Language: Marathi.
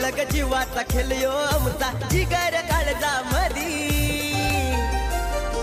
जीवाचा खेळ यो आमचा जिगर